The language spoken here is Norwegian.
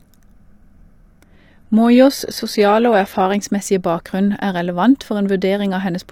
Moyos sosiale og erfaringsmessige bakgrunn er relevant for en vurdering av hennes